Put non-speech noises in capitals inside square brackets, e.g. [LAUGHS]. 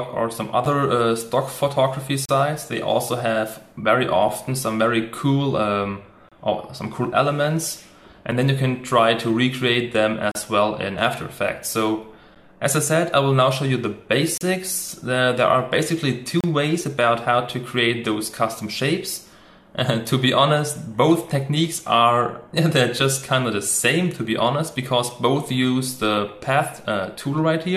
or some other uh, stock photography sites. They also have very often some very cool um, some cool elements, and then you can try to recreate them as well in After Effects. So as I said, I will now show you the basics. There are basically two ways about how to create those custom shapes. And to be honest, both techniques are [LAUGHS] they're just kind of the same to be honest because both use the path uh, tool right